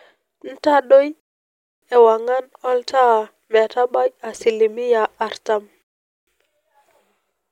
todoi ewangan oltaa metabai asilimia artam